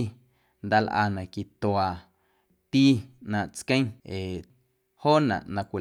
ndaalꞌa na quitua ee ti ꞌnaaⁿꞌ tsqueⁿ joonaꞌ na